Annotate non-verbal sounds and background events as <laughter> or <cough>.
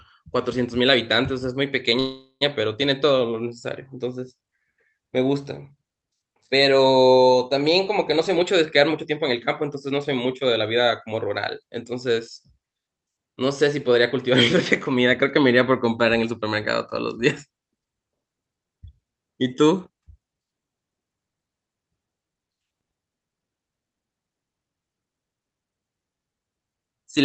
cuatrocientos mil habitantes, es muy pequeña, pero tiene todo lo necesario, entonces, me gusta. Pero también como que no soy mucho de quedarme mucho tiempo en el campo, entonces no soy mucho de la vida como rural, entonces... No sé si podría cultivar <laughs> mi propia comida. Creo que me iría por comprar en el supermercado todos los días. ¿Y tú?